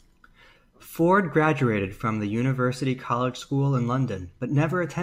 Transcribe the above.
Ford graduated from the University College School in London, but never attended